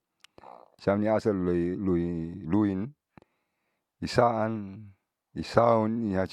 siam nialasal loiluiluin isaan isaon